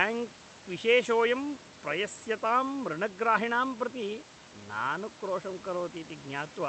ब्याङ्क्विशेषोयं प्रयस्यतां ऋणग्राहिणां प्रति नानुक्रोशं करोति इति ज्ञात्वा